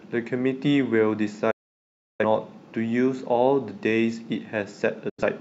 the committee will decide not to use all the days IT has set aside